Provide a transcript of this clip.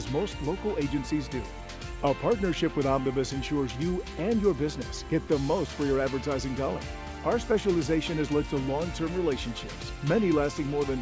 most local agencies do. A partnership with Omnibus ensures you and your business get the most for your advertising dollar. Our specialization has led to long-term relationships, many lasting more than